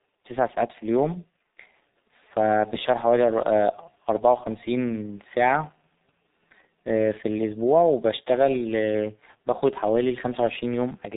تسع ساعات في اليوم فا بشتغل حوالي أربعة وخمسين ساعة في الأسبوع وبشتغل - باخد حوالي الخمسة وعشرين يوم